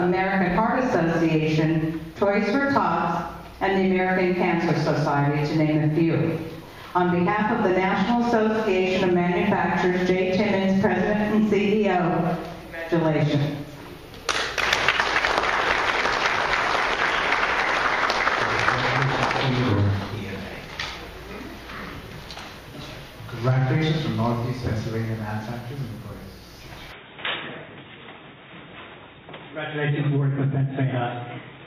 American Heart Association, Toys for Tots, and the American Cancer Society, to name a few. On behalf of the National Association of Manufacturers, Jay Timmons, President and CEO, congratulations. Congratulations from Northeast Pennsylvania Manufacturers and Employees. Congratulations for working with Pennsylvania House.